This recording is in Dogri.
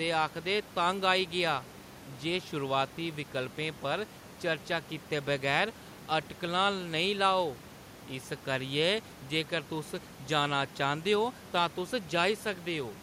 आखदे-आखदे तंग आई गेआं जे शुरुआती विकल्पें पर चर्चा कीते बगैर अटकलां नेईं लाओ, इस करियै जेकर तुस जाना चांह्‌दे ओ तां तुस जाई सकदे ओ।